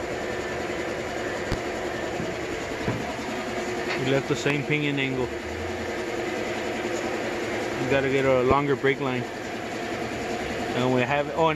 We left the same pinion angle. You gotta get a longer brake line. And we have, oh, and